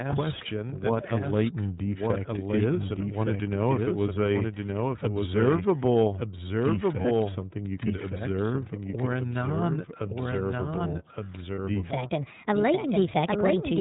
question that asked what a latent defect is, and I wanted to know if it was a observable defect, something you could observe, or a non-observable defect. And a latent defect, according to